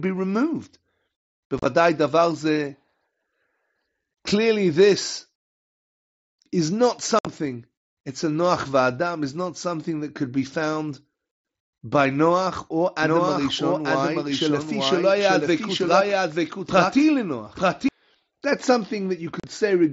be removed. Clearly, this is not something, it's a Noach Va'adam, is not something that could be found by Noach or Adam Arishon. Why? That's something that you could say